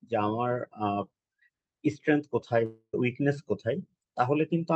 যে আমার স্ট্রেংথ কোথায় উইকনেস কোথায় তাহলে কিন্তু